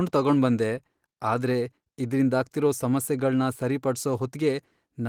ತಗೊಂಡ್ಬಂದೆ, ಆದ್ರೆ ಇದ್ರಿಂದಾಗ್ತಿರೋ ಸಮಸ್ಯೆಗಳ್ನ ಸರಿಪಡ್ಸೋ ಹೊತ್ಗೇ